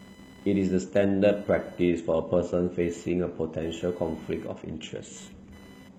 it is the standard practice for a person facing a potential conflict of interest